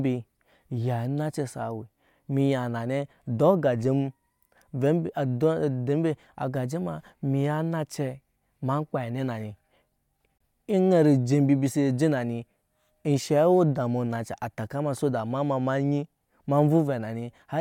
mbe ya onacɛ sa we mu ya nane dɔɔ ogaje mu dee mbe agaje ma emi ya anacɛ ema kpaa na ne nam aŋet eje mubi mbi se je nani enshe we damuwa onace a teka ma so da ema nyi ema vuvɛ na ni har